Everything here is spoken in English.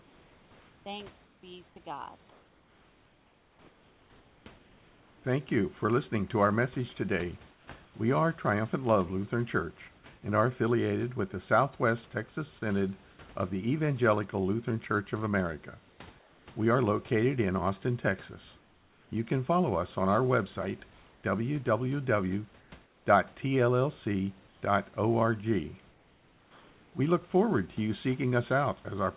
Thanks be to God. Thank you for listening to our message today. We are Triumphant Love Lutheran Church and are affiliated with the Southwest Texas Synod of the Evangelical Lutheran Church of America. We are located in Austin, Texas. You can follow us on our website, www.tllc.org. We look forward to you seeking us out as our